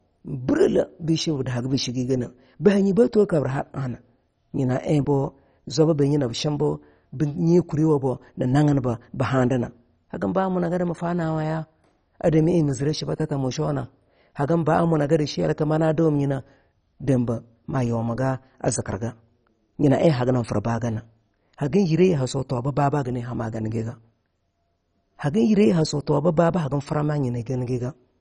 biele be shibe bi dahaga bi shigi gane nyina en bu zwaba banye nab shimbu nyi kuriwabo nii nagibba bii hadina hagin baa munagadi mi fanawayo a dami en mii zire shibatatamu shana hagin abb muna gadi shiyalakida na dawum nye nadambe ma yuramaga zikir gana nyina en hagi nam fir baa gana hagin yirayi haswo tuwa bii baa gine hamaganiga hagin yireyi haswo tuwo bii baa hagin frama nyi ga nigeh